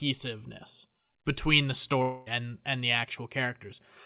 cohesiveness between the story and and the actual characters.